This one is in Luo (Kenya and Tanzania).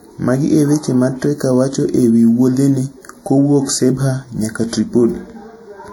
Magi e weche ma Trika wacho e wi wuodhene kowuok Sebha nyaka Tripoli: